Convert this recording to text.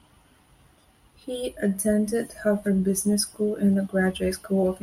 He attended Harvard Business School and the Graduate School of